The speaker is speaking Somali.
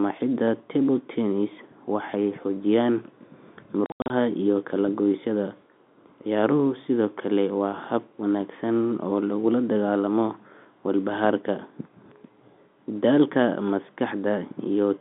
xitaa table tennis, waxay xoojiyaan murqaha iyo kala-goysyada. Ciyaaruhu sidoo kale waa hab wanaagsan oo lagula dagaallamo walbahaarka, daalka maskaxda, iyo